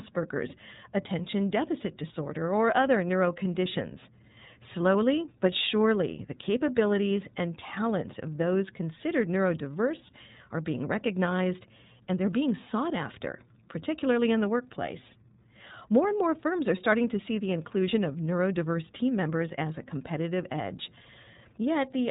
Asperger's, attention deficit disorder, or other neuroconditions. Slowly but surely, the capabilities and talents of those considered neurodiverse are being recognized and they're being sought after, particularly in the workplace. More and more firms are starting to see the inclusion of neurodiverse team members as a competitive edge. Yet, the